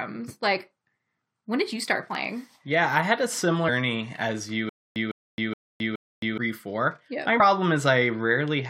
Sims. Like, when did you start playing? Yeah, I had a similar journey as you three, four. Yeah. My problem is I rarely